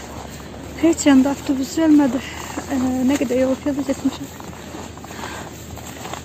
Heç yanda avtobus gəlmədi. Ee, nə qədər yol piyada getmişəm.